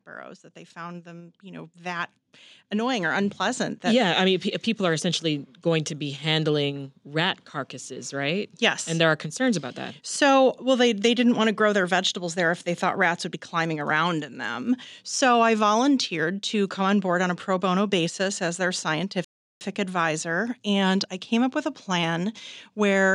burrows, that they found them you know that annoying or unpleasant. That, yeah, I mean, p- people are essentially going to be handling rat carcasses, right? Yes, and there are concerns about that. So, well, they they didn't want to grow their vegetables there if they thought rats would be climbing around in them. So, I volunteered to come on board on a pro bono basis as their scientific advisor, and I came up with a plan where